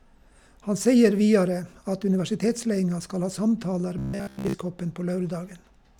Han seier vidare at universitetsleiinga skal ha samtalar med erkebiskopen på laurdagen.